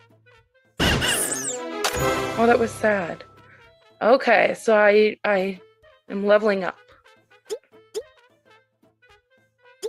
Oh, that was sad. Okay, so I I am leveling up.